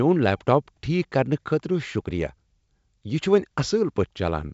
میٚون laptop ٹھیک کرنہٕ خٲطرٕ شٗکریہ۔ یہ چُھ وۄنۍ اصل پٲٹھۍ چلان۔